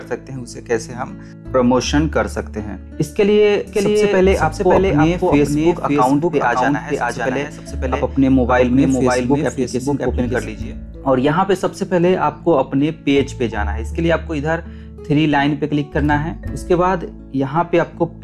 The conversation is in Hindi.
सकते हैं उसे कैसे हम प्रमोशन कर सकते हैं इसके लिए सबसे पहले आपको अपने फेसबुक अकाउंट पे आ जाना है सबसे पहले आप अपने मोबाइल में फेसबुक एप्लीकेशन को ओपन कर लीजिए और यहाँ पे सबसे पहले आपको अपने पेज पे जाना है इसके लिए आपको इधर थ्री लाइन पे क्लिक करना है उसके बाद यहाँ पे आपको